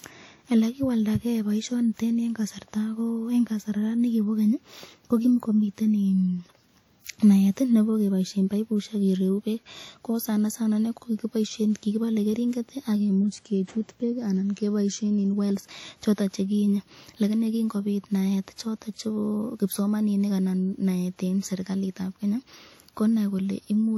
Elekiwldaken boisyoniteni eng kasarta nekibo Keny ii ko kimakomi naet nebo keboisyen baibusyek kireumen bek ,eng inei kokikibale keringet akimuch kechut bek anan keboisyen wells choton chekiinye kingobit naeti chebo kipsomaninik ak serikalitab Kenya konai kole imuch